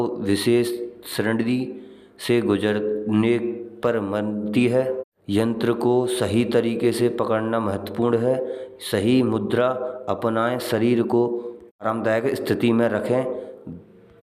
विशेष सरन्द्रि से गुजरने पर मानती है। यंत्र को सही तरीके से पकड़ना महत्वपूर्ण है सही मुद्रा अपनाये। शरीर को आरामदायक स्थिति में रखे।